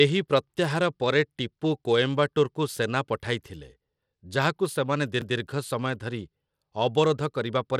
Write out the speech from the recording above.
ଏହି ପ୍ରତ୍ୟାହାର ପରେ ଟିପୁ କୋଏମ୍ବାଟୁରକୁ ସେନା ପଠାଇଥିଲେ, ଯାହାକୁ ସେମାନେ ଦୀର୍ଘ ସମୟ ଧରି ଅବରୋଧ କରିବା ପରେ